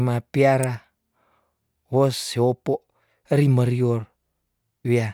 nima piara wos si opo ri merior wea